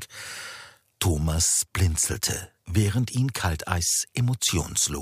Thomas blinzelte während ihn Kalteis emotionslos